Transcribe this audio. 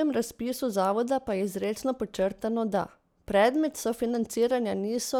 razpisu zavoda pa je izrecno podčrtano, da: "predmet sofinanciranja niso